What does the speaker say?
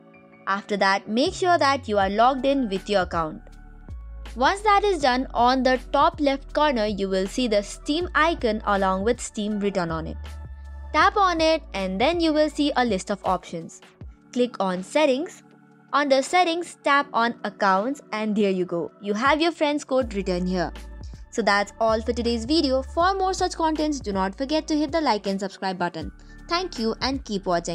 After that, make sure that you are logged in with your account. Once that is done, on the top left corner, you will see the Steam icon along with Steam written on it. Tap on it and then you will see a list of options. Click on Settings on the settings, tap on accounts and there you go. You have your friend's code written here. So that's all for today's video. For more such contents, do not forget to hit the like and subscribe button. Thank you and keep watching.